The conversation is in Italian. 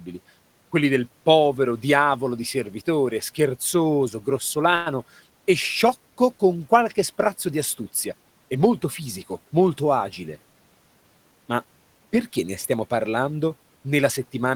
Quelli del povero diavolo di servitore, scherzoso, grossolano e sciocco con qualche sprazzo di astuzia, e molto fisico, molto agile. Ma perché ne stiamo parlando nella settimana